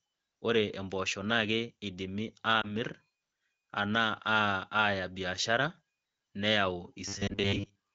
ore empoosho naa keidimi aamir, anaa aaya biashara, neyau isentei,